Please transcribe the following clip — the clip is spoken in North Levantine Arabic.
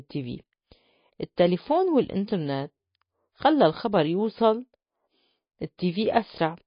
Tv. التّلفون والإنترنت خلّا الخبر يوصل Tv أسرع،